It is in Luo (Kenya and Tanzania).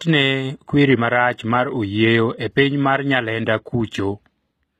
kwiri marach mar oyieyo e piny mar Nyalenda kucho